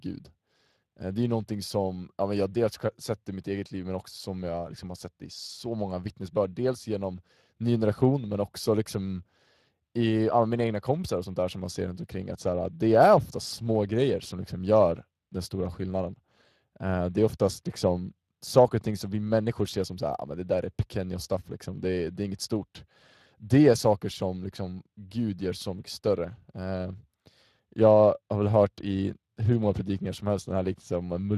Gud. Eh, det är någonting som ja, men jag dels sett i mitt eget liv, men också som jag liksom har sett i så många vittnesbörd. Dels genom ny generation, men också liksom i ja, mina egna kompisar och sånt där som man ser runt omkring. Att så här, det är ofta små grejer som liksom gör den stora skillnaden. Eh, det är oftast liksom saker och ting som vi människor ser som så här, ja, men det där är pequeño stuff, liksom. det, det är inget stort. Det är saker som liksom Gud gör så mycket större. Eh, jag har väl hört i hur många predikningar som helst, den här liknelsen